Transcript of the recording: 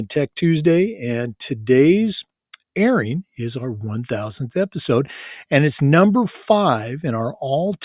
and Tech Tuesday. And today's airing is our 1000th episode. And it's number five in our all